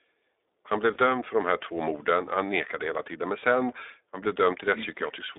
Han blev dömd för de här två morden. Han nekade hela tiden. Men sen, han blev dömd till rättspsykiatrisk